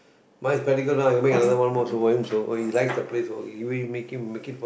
my spectacles ah can make another one more also for him so he likes that place so make him make it